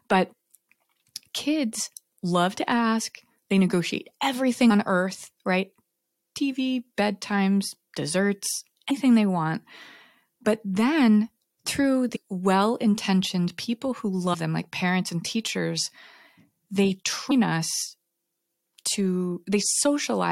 But kids love to ask, they negotiate everything on earth right? TV, bedtimes, desserts, anything they want. But then through well intentioned people who love them, like parents and teachers, they train us to, they socialize